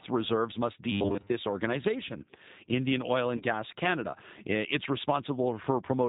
reserves must deal with this organization, Indian Oil and Gas Canada. It's responsible for promoting